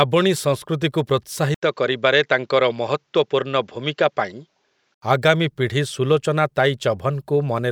ଲାବଣୀ ସଂସ୍କୃତିକୁ ପ୍ରୋତ୍ସାହିତ କରିବାରେ ତାଙ୍କର ମହତ୍ୱପୂର୍ଣ୍ଣ ଭୂମିକା ପାଇଁ ଆଗାମୀ ପୀଢ଼ି ସୁଲୋଚନା ତାଇ ଚଭନ୍‌ଙ୍କୁ ମନେ